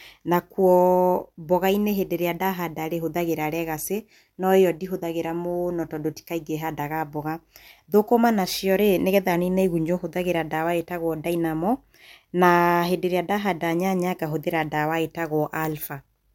Nakuo mboga-inĩ hĩndĩ ĩrĩa ndahanda hũthagĩra Legacy no ĩyo ndĩhũthagĩra mũno tondũ ti kaingĩ handaga mboga. Thũkũma nacio-rĩ, nĩgetha nine igunyũ hũthagĩra dawa ĩtagwo Dynamo, na hĩndĩ ĩrĩa ndahanda nyanya, ngahũthĩra dawa ĩtagwo Alpha.